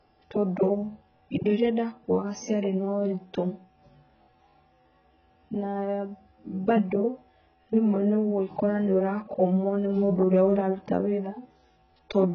tondũ indo iria ndakuaga ciarĩ na ũritũ na bado rĩmwe nĩ ũgũgĩkora nĩ ũrakũmwo nĩ mũndũ ũrĩa ũraruta wĩra tondũ